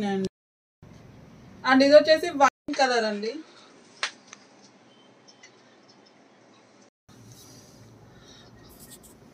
ఉన్నాయండి అండ్ ఇది వచ్చేసి వైన్ కలర్ అండి